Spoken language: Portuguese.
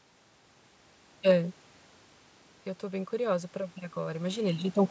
É, eu tô bem curiosa pra ver agora. Imagina, eles estão